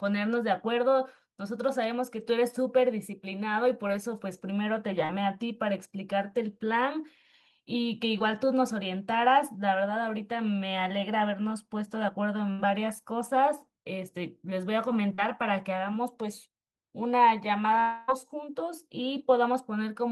ponernos de acuerdo. Nosotros sabemos que tú eres súper disciplinado y por eso pues primero te llamé a ti para explicarte el plan y que igual tú nos orientaras. La verdad, ahorita me alegra habernos puesto de acuerdo en varias cosas. Este, les voy a comentar para que hagamos pues una llamada todos juntos y podamos poner como